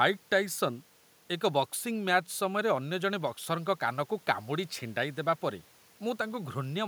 Mike Tyson ଏକ boxing match ସମୟରେ ଅନ୍ୟ ଜଣେ ବକ୍ସର୍‌ଙ୍କ କାନକୁ କାମୁଡ଼ି ଛିଣ୍ଡାଇ ଦେବା ପରେ ମୁଁ ତାଙ୍କୁ ଘୃଣ୍ୟ